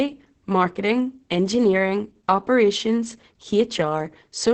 marketing, engineering, operations, HR, social